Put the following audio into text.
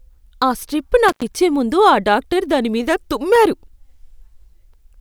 ఆ స్ట్రిప్ ఇచ్చే ముందు ఆ డాక్టరు దానిమీద తుమ్మారు.